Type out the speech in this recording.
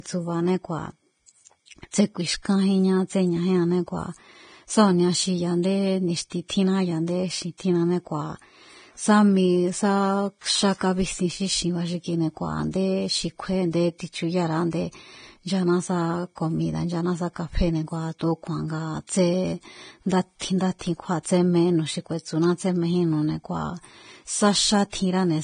ku̱e̱tsu̱ba̱ane kua̱ tsén ku̱i̱xkánjínñá tsén ña̱jíannée̱ ngua sá ku̱nia ya̱a a̱ndé ni̱xti tjínna ya̱a a̱ndé xi̱n tjínnané kua̱ sá mi sá xá kábísin xí xinba̱ xi kine̱ ngua̱ ndé xi kju̱e̱é a̱nde tichuyára̱á ndé nchaná sá komida̱ nchaná sá kaféne̱ tu̱úku̱a̱n nga tsé, nda tjin kjúáa̱ tsémejínnu̱ xi ku̱e̱tsu̱ná tsémejínnu̱ne̱ kua̱ sa xá tjinráne̱